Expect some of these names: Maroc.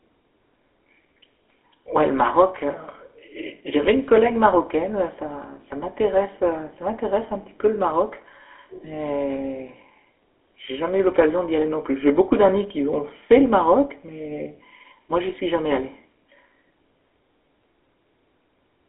Ouais, le Maroc, euh, et j'avais une collègue marocaine, ça, ça m'intéresse, euh, ça m'intéresse un petit peu le Maroc, et j'ai jamais eu l'occasion d'y aller non plus. J'ai beaucoup d'amis qui ont fait le Maroc, mais moi j'y suis jamais allé.